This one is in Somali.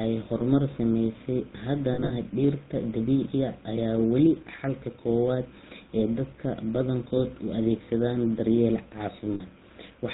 ay horumar sameysay, haddana dhirta dabiiciga ah weli waa xalka koowaad ee dadka badankood u adeegsadaan daryeel caafimaad.